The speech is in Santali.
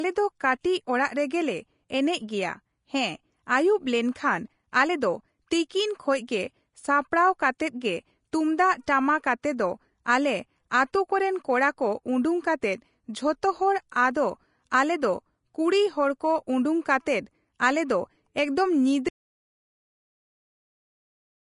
ᱟᱞᱮᱫᱚ ᱠᱟᱹᱴᱤᱡ ᱚᱲᱟᱜ ᱨᱮᱜᱮ ᱞᱮ ᱮᱱᱮᱡ ᱜᱮᱭᱟ ᱦᱮᱸ ᱟᱹᱭᱩᱵ ᱞᱮᱱᱠᱷᱟᱡ ᱟᱞᱮᱫᱚ ᱛᱤᱠᱤᱱ ᱠᱷᱚᱡ ᱜᱮ ᱥᱟᱯᱲᱟᱣ ᱠᱟᱛᱮᱜ ᱜᱮ ᱛᱩᱢᱫᱟᱜ ᱴᱟᱢᱟᱠ ᱟᱛᱮᱫ ᱟᱞᱮ ᱟᱛᱩ ᱠᱚᱨᱮᱱ ᱠᱚᱲᱟ ᱠᱚ ᱩᱰᱩᱠ ᱠᱟᱛᱮᱫ ᱡᱚᱛᱚᱦᱚᱲ ᱟᱫᱚ ᱟᱞᱮᱫᱚ ᱠᱩᱲᱤ ᱦᱚᱲᱠᱚ ᱩᱰᱩᱠ ᱠᱟᱛᱮᱫ ᱟᱞᱮᱫᱚ ᱮᱠᱫᱚᱢ ᱧᱤᱫᱟᱹ